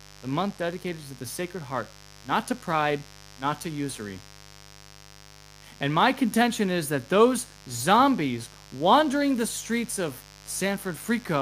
the month dedicated to the Sacred Heart, not to pride, not to usury. And my contention is that those zombies wandering the streets of San Francisco